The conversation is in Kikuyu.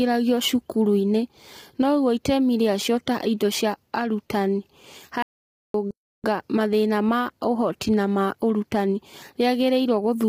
ikĩingĩragia cukuru-inĩ, noguo itemi rĩacio ta indo cia arutani harĩ kũrũnga mathĩna ma ũhoti na ma ũrutani rĩagĩrĩirũo